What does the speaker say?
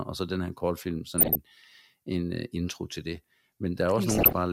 og så den her kortfilm, sådan en, en uh, intro til det. Men der er også nogen, der bare